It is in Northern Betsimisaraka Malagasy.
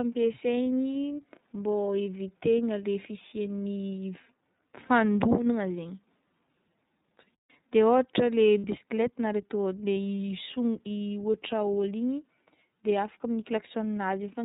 ampiasaigny mbô hievitegna le fisian'ny f- fandonagna zaigny de ôhatra le bisikleta na le tom- le hiso- ihoatra ôlo igny de afaka amin'ny klaxoninazy fogna